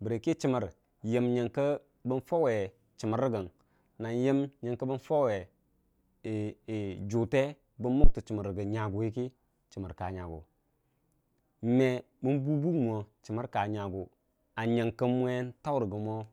nyagu yəm nyənke bən fawe chəmər nən yən nyənke bən fauwe juute bən muktə chəmər rəgə bərəkə chəmər ka nyagu me bən buu buk wo chəmər ka nyagu a nyənke mwe ntau rəgə mo